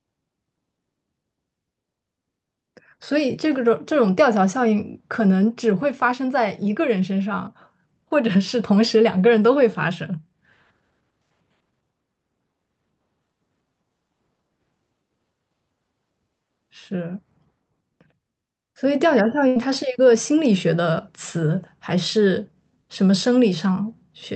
所以这个种这种吊桥效应可能只会发生在一个人身上，或者是同时两个人都会发生，是，所以吊桥效应它是一个心理学的词，还是什么生理上学